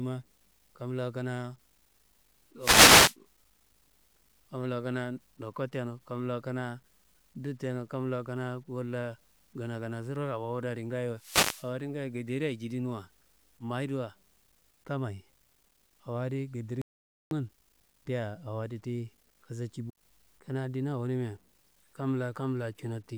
kam la kanaa awo, kam la kanaa ndoko tenu, kam la kanaa du tenu, kam la kanaa nginanginasuro awowuda ngayo, awo adi ngayo ngederiyayi jidinua, mayediwa kammayi ngedernga ndokongun te kasaci bo. Ndina wunumia kam la kam layi cunoti,